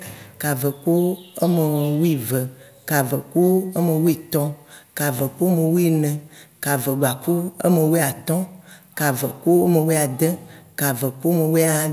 kave ku ame wuieve, kave ku ame wuietɔ, kave ku ame wuiene, kave ku ame wuiatɔ̃, kave ku ame wuiade, kave ku ame wuiãdrẽ,